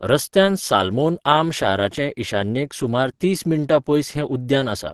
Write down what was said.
रस्त्यान सालमोन आर्म शाराचे ईशान्येक सुमार तीस मिण्टां पयस हें उद्यान आसा.